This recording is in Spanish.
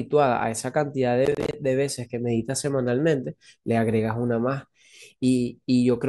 habituada a esa cantidad de, ve- de veces que meditas semanalmente, le agregas una más. Y, y yo creo